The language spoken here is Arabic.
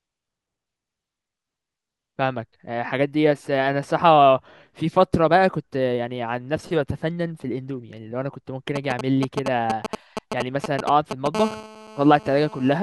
فاهمك آه، الحاجات دي بس آه، انا الصراحه في فتره بقى كنت آه، يعني عن نفسي بتفنن في الاندومي يعني لو انا كنت ممكن اجي اعمل لي كده يعني مثلا اقعد في المطبخ اطلع التلاجة كلها